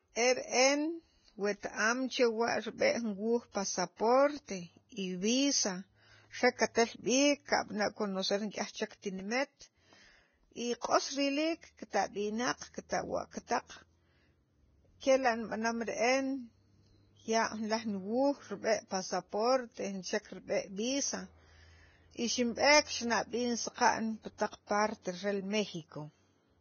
e re'en wet am che rib'e' jun wuuj pasaporte y visa re qatal b'iik re kab'ana' conocer nik'yaj chek tinimet y q'os riliik katab'inaq katawa'kataq kela' in b'anam re'en ya' naj niwuuy rib'e' pasaporte jun chek rib'e' visa y xinb'ek xinab'in saqa'n pi taq parte re Mexivo